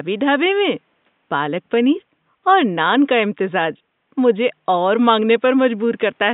ڈھابے میں پالک پنیر اور نان کا امتزاج مجھے اور مانگنے پر مجبور کرتا